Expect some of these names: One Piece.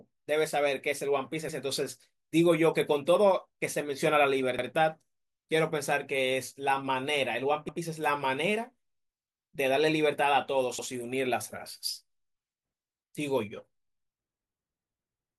debe saber qué es el One Piece, entonces digo yo que con todo que se menciona la libertad, quiero pensar que es la manera, el One Piece es la manera de darle libertad a todos y unir las razas, digo yo.